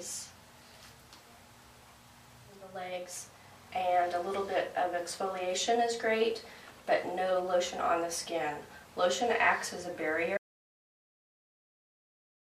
legs and a little bit of exfoliation is great, but no lotion on the skin. Lotion acts as a barrier prevents